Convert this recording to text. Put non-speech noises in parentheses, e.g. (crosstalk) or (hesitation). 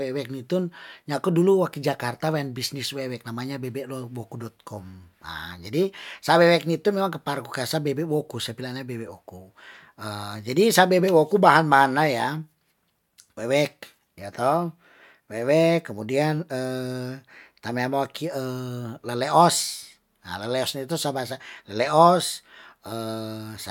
wewek nitun nyaku dulu oki jakarta wen bisnis wewek namanya bebek no boku dot com, jadi sa wewek nitu memang keparku kasa bebek woku, se pilana bebek woku, (hesitation) jadi sa bebek woku bahan- bahan na ya, wewek iyo toh, wewek kemudian lele os, nah lele os na itu sa basa, leleos (hesitation)